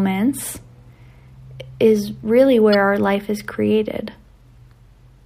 moments is really where our life is created.